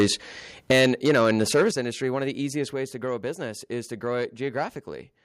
And, you know, in the service industry, one of the easiest ways to grow a business is to grow it geographically.